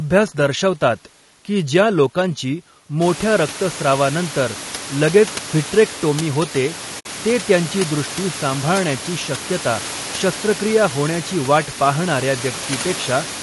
अभ्यास दर्शवतात, की ज्या लोकांची मोठ्या रक्तस्रावानंतर लगेच व्हिट्रेक्टोमी होते, ते त्यांची दृष्टी सांभाळण्याची शक्यता शस्त्रक्रिया होण्याची वाट पाहणाऱ्या व्यक्तीपेक्षा